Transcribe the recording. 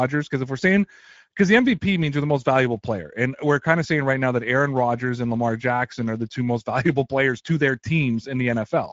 Rodgers, because if we're saying because the MVP means you're the most valuable player. And we're kind of saying right now that Aaron Rodgers and Lamar Jackson are the two most valuable players to their teams in the NFL,